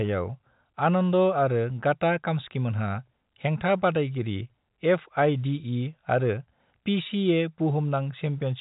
माइथायाव, आनन्द आरो गाटा काम्स्कीमोनहा हेंथा बादायगिरि एफ.आइ.डि.इ. आरो पि.सि.ए. बुहुमनां चेम्पियनशिपनि